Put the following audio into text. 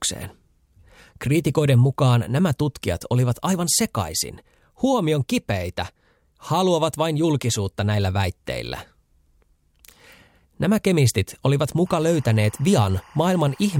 Kriitikoiden mukaan nämä tutkijat olivat aivan sekaisin, huomion kipeitä, haluavat vain julkisuutta näillä väitteillä – Nämä kemistit olivat muka löytäneet vian maailman